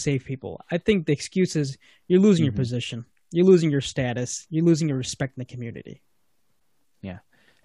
save people." I think the excuse is you're losing mm-hmm. your position you're losing your status you're losing your respect in the community yeah